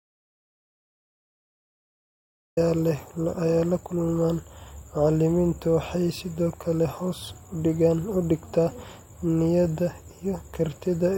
la kulmaan macalimiintu waxay sidoo kale hoos u dhigtaa niyadda iyo kartida